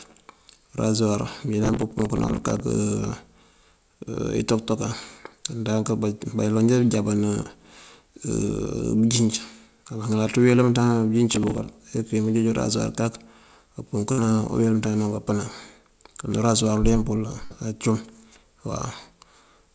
urazuwar mëyëlan pëmpunkëna kak intokëtokan. Ndank baloŋ já bujá bënjában bënjëc, baŋalaţ uweel umënţandana wun dí bënjinc bëkël ajá bunjeej urazuwar kak kampunkëna uweel umënţandana wun kampënan. Urazuwar uleemp wul acum waw.